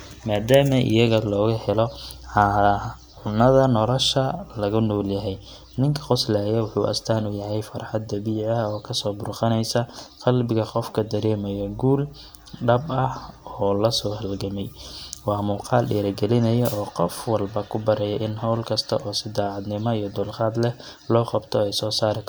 maadaama iyaga laga helo cunada nolosha lagu noolyahay. Ninka qoslayaa wuxuu astaan u yahay farxad dabiici ah oo kasoo burqanaysa qalbiga qofka dareemaya guul dhab ah oo lasoo halgamay. Waa muuqaal dhiirrigelinaya oo qof walba ku baraya in hawl kasta oo si daacadnimo iyo dulqaad leh loo qabto ay soo saari